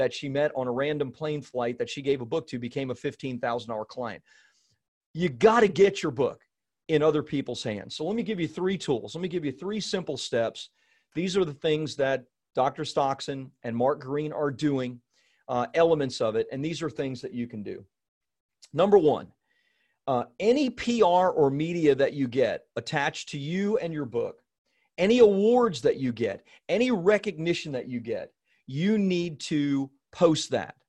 that she met on a random plane flight that she gave a book to became a $15,000 client. You got to get your book in other people's hands. So let me give you three tools. Let me give you three simple steps. These are the things that Dr. Stoxen and Mark Green are doing, uh, elements of it, and these are things that you can do. Number one, uh, any PR or media that you get attached to you and your book, any awards that you get, any recognition that you get, you need to post that.